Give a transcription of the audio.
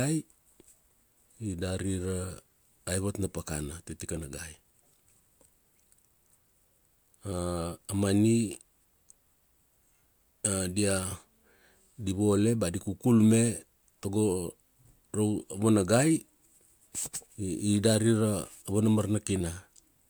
gai idari ra aivat na pakana tai tikana gai. a money dia divole bea dikukul me tago avana gai idari ravana mar na kina.